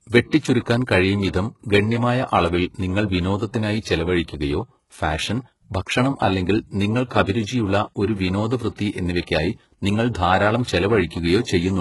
വെട്ടിച്ചുരുക്കാൻ കഴിയുംവിധം ഗണ്യമായ അളവിൽ നിങ്ങൾ വിനോദത്തിനായി ചെലഴിക്കുകയോ ഫാഷൻ, ഭക്ഷണം അല്ലെങ്കിൽ നിങ്ങൾക്കഭിരുചിയുള്ള ഒരു വിനോദവൃത്തി എന്നിവയ്ക്കായി നിങ്ങൾ ധാരാളം ചെലവഴിക്കുകയോ